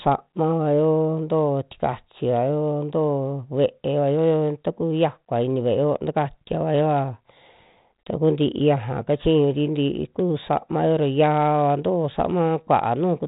kamavao, ntoo tikachiao, ntoo ve'evao taku yiakua ini ve'eo takatiavaoa takuntii ñaja kachiñuri, tiku samayo ra yia'a ntoo sama, kua nuju